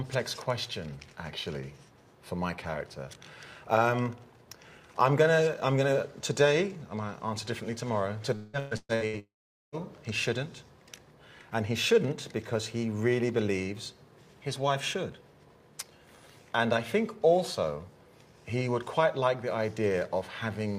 complex question, actually, for my character. Um, I'm gonna, I'm gonna, today, I might answer differently tomorrow. Today I'm gonna say he shouldn't. And he shouldn't because he really believes his wife should. And I think also he would quite like the idea of having